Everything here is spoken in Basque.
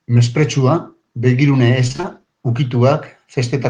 Mespretxua, begirune eza, ukituak, festetako.